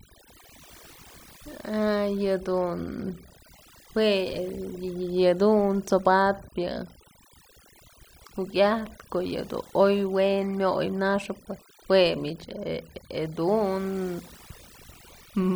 A yëdunm jue yëdun t'sobatpë yë jukyajtë ko'o yëdun oy we'en myoy naxëp jue mich jedun